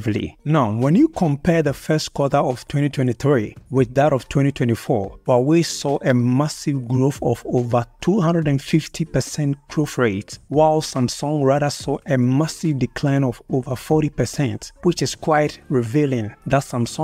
Now, when you compare the first quarter of 2023 with that of 2024, Huawei saw a massive growth of over 250% growth rate, while Samsung rather saw a massive decline of over 40%, which is quite revealing that Samsung